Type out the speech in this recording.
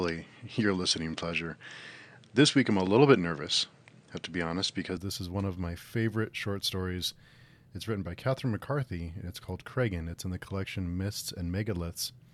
your listening pleasure. This week I'm a little bit nervous, have to be honest, because this is one of my favorite short stories. It's written by Catherine McCarthy, and it's called Cragen. It's in the collection Mists and Megaliths.